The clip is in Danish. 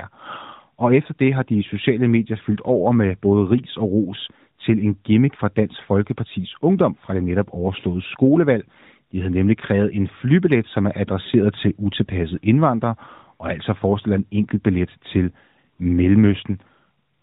Og efter det har de sociale medier fyldt over med både ris og ros til en gimmick fra Dansk Folkepartis Ungdom fra det netop overståede skolevalg. De havde nemlig krævet en flybillet, som er adresseret til utilpasset indvandrere, og altså forestiller en enkelt billet til Mellemøsten.